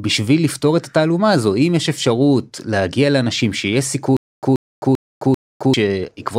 בשביל לפתור את התעלומה הזו אם יש אפשרות להגיע לאנשים שיש סיכוי שעקבות